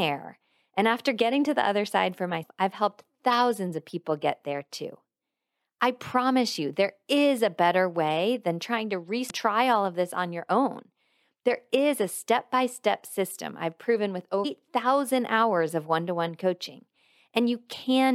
there. And after getting to the other side for I've helped thousands of people get there too. I promise you, there is a better way than trying to research try all of this on your own. There is a step by step system I've proven with over 8,000 hours of one to one coaching, and you can